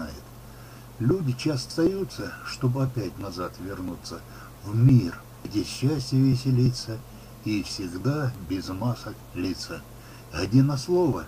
Люди часто расстаются, чтобы опять назад вернуться в мир, где счастье веселится и всегда без масок лица, где на слово